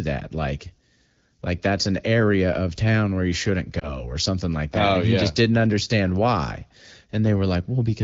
that. Like like that's an area of town where you shouldn't go or something like that. Oh, and he yeah. just didn't understand why. And they were like, well, because